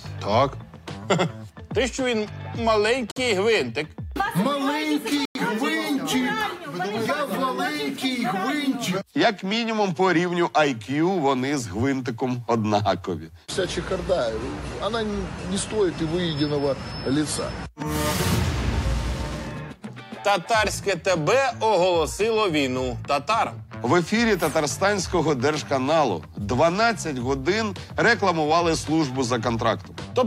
Так. Ти, що він маленький гвинтик. Маленький гвинтик! Я маленький гвинтик! Як мінімум по рівню IQ вони з гвинтиком однакові. Вся чехарда, вона не стоїть і виїденого ліса. Татарське ТБ оголосило війну татарам. В ефірі татарстанського держканалу 12 годин рекламували службу за контрактом.